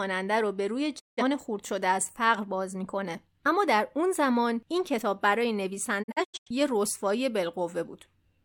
خواننده رو به روی جهان خورد شده از فقر باز میکنه اما در اون زمان این کتاب برای نویسندش یه رسوایی بلقوه بود